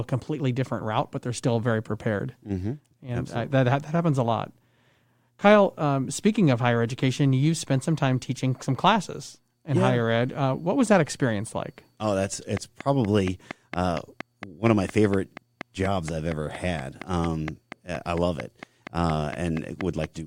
a completely different route, but they're still very prepared. Mm-hmm. And I, that that happens a lot. Kyle, um, speaking of higher education, you spent some time teaching some classes in yeah. higher ed. Uh, what was that experience like? Oh, that's it's probably uh, one of my favorite jobs I've ever had. Um, I love it, uh, and would like to do